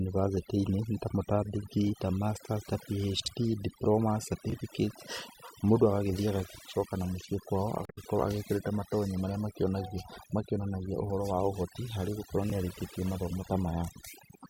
mayũnibacitĩ-inĩ nĩ tamo ta Digiri, ta Masters, ta PHD,Diploma Certficates mũndũ agagĩthiĩ agagĩcoka na mũciĩ nakwao agagĩkorwo agĩkĩrĩte matonye m arĩa makĩonanagia ũhoro wa ũhoti harĩ gũkorwo nĩ arĩkĩtie mathomo ta maya.